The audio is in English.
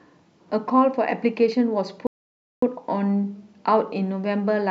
a call for application was put on out in November